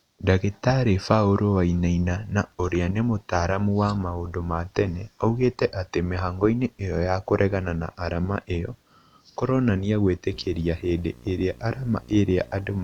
Dr Paul Wainaina na ũria nĩ mũtaaramu wa maũndũ ma tene augĩte atĩ mĩhang'o-inĩ ĩyo ya kũregana na arama ĩyo, kũroranania gwĩtĩkĩria hĩndĩ ĩrĩa arama ĩrĩa andũ